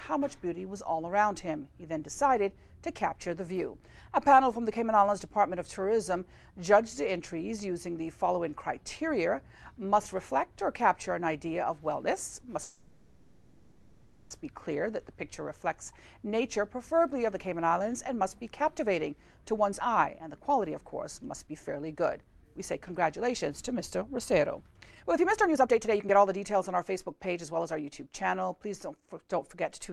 how much beauty was all around him. He then decided to capture the view. A panel from the Cayman Islands Department of Tourism judged the entries using the following criteria must reflect or capture an idea of wellness, must be clear that the picture reflects nature, preferably of the Cayman Islands, and must be captivating to one's eye, and the quality, of course, must be fairly good. We say congratulations to Mr. Rosero. Well, if you missed our news update today, you can get all the details on our Facebook page as well as our YouTube channel. Please don't, for, don't forget to tune